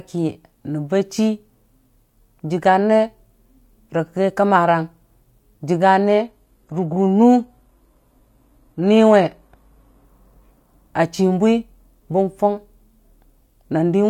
rəki nəbba chi jiigane rə kaki kəmmarang jiiganne rə gu nʊ. Niwe a chi bwi bən fung nan də